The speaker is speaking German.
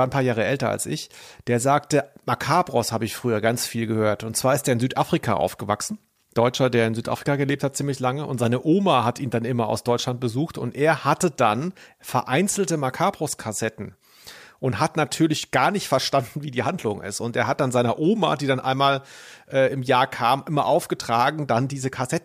ein paar Jahre älter als ich, der sagte, Macabros habe ich früher ganz viel gehört. Und zwar ist er in Südafrika aufgewachsen Deutscher, der in Südafrika gelebt hat, ziemlich lange. Und seine Oma hat ihn dann immer aus Deutschland besucht. Und er hatte dann vereinzelte Macabros-Kassetten und hat natürlich gar nicht verstanden, wie die Handlung ist. Und er hat dann seiner Oma, die dann einmal äh, im Jahr kam, immer aufgetragen, dann diese Kassetten